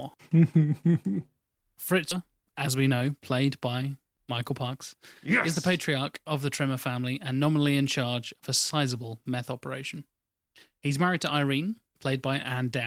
Fritz Tremor, as we know, played by Michael Parks, yes! is the patriarch of the Tremor family and nominally in charge of a sizable meth operation. He's married to Irene, played by Ann